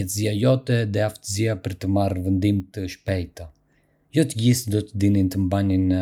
qetësia jote dhe aftësia për të marrë vendime të shpejta. Jo të gjithë do të dinin të mbanin